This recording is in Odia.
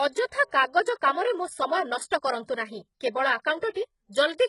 ଅଯଥା କାଗଜ କାମରେ ମୋ' ସମୟ ନଷ୍ଟ କରନ୍ତୁ ନାହିଁ। କେବଳ ଆକାଉଣ୍ଟଟି ଜଲ୍‌ଦି